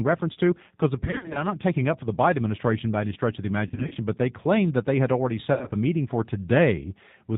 reference to because apparently, and I'm not taking up for the Biden administration by any stretch of the imagination, but they claimed that they had already set up a meeting for today with